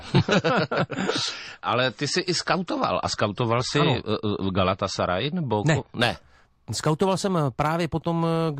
Hmm. ale ty jsi i skautoval a skautoval si ano. Eh, eh, Galatasaray nebo... Ne. ne. Skautoval jsem eh, právě potom, eh,